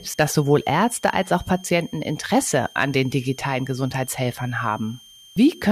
dass sowohl Ärzte als auch Patienten Interesse an den digitalen Gesundheitshelfern haben. Wie